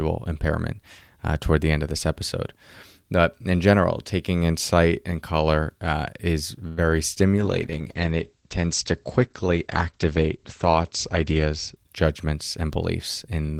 visual impairment uh, toward the end of this episode. But in general, taking in sight and color uh, is very stimulating and it tends to quickly activate thoughts, ideas, judgments, and beliefs in